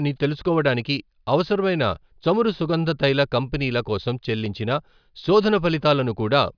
అని తెలుసుకోవడానికి అవసరమైన చమురు సుగంధతైల కంపెనీల కోసం చెల్లించిన శోధన ఫలితాలను కూడా